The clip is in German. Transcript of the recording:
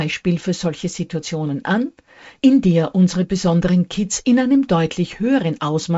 Beispiel für solche Situationen an, in der unsere besonderen Kids in einem deutlich höheren Ausmaß